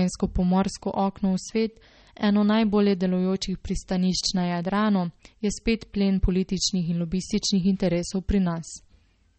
slovensko pomorsko okno v svet, eno najbolje delujočih pristanišč na Jadranu, je spet plen političnih in lobističnih interesov pri nas.